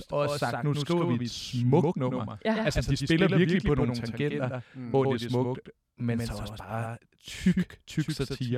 og også sagt, nu skriver vi et smukt nummer. Ja. Altså, de spiller virkelig på nogle tangenter, mm. hvor det er smukt, men så også bare tyk, tyk satire